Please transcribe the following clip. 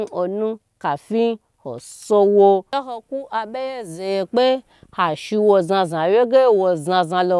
hu onu kapi hoshilwo she haku abeye zo ye kpe hashiwo zaza wye ge wo zaza lo